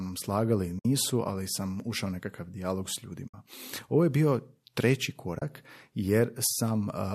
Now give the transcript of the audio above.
mnom slagali, nisu, ali sam ušao nekakav dijalog s ljudima. Ovo je bio treći korak jer sam